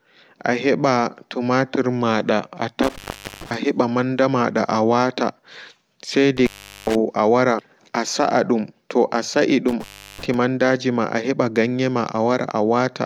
A heɓa tumatur mada atappa aheɓa manda mada awata se awara assadum to a saaidum mandaji ma aheɓa ganye ma awara awata